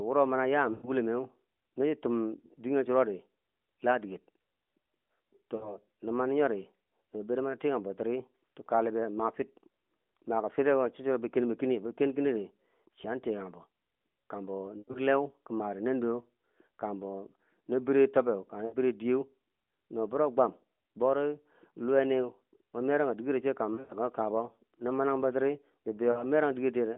wuroya yamati wulomeu no chi tum dinghe churodila digger, to na mani nyori nobo bere mani tikanbo tiri kalo be wo wafit, maka fite wo cho churo bo kenbo keni, bi kenidi siya tikanbo, kambo nur leu ki made nanduweu kambo na bire tobe kangbena bire diye, nubo buro gwam, bori luweni merangkadigero che ambo ma toki ki kaba, no manang botiri bibiyo meran diker tiye